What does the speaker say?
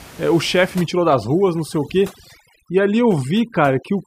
é, o chefe me tirou das ruas, não sei o quê. E ali eu vi, cara, que o